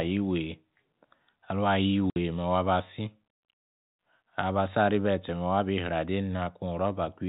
wei. alun ayi wei me, wa ba si. alaba tsi aribetse me wa bi isra de hi iroba alagba kan